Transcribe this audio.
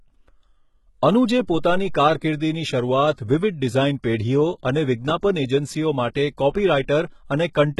અનુજે પોતાની કારકિર્દીની શરૂઆત વિવિધ ડિઝાઇન પેઢીઓ અને વિજ્ઞાપન એજન્સીઓ માટે કોપીરાઇટર અને